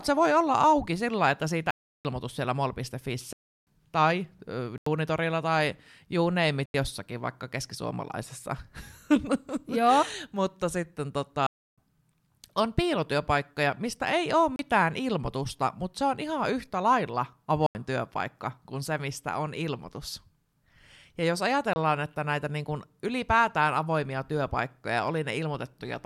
se voi olla auki sillä, että siitä ilmoitus siellä mol.fissä tai Duunitorilla tai you name it, jossakin, vaikka keskisuomalaisessa. Joo. Mutta sitten tota, on piilotyöpaikkoja, mistä ei ole mitään ilmoitusta, mutta se on ihan yhtä lailla avoin työpaikka kuin se, mistä on ilmoitus. Ja jos ajatellaan, että näitä niin kuin ylipäätään avoimia työpaikkoja, oli ne ilmoitettuja